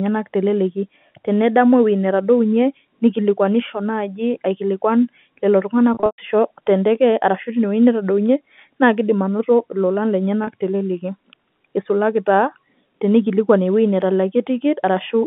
lenyanak teleleki. Tenedamu ewoi netadounye, nikilikwanisho naji aikilikwan lelo tung'anak oosisho tenteke arashu tinewoi netodounye, na kiidim anoto ilolan lenyanak teleleki. Isulaki taa, tenikilikwan ewoi netalakie tikit, arashu